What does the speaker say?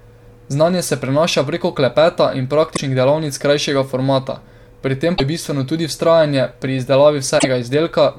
Znanje se prenaša preko klepeta in praktičnih delavnic krajšega formata, pri tem je bistveno tudi vztrajanje pri izdelavi vsaj enega izdelka,